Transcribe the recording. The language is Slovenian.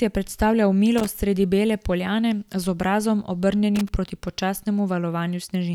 si je predstavljal Milo sredi bele poljane, z obrazom, obrnjenim proti počasnemu valovanju snežink.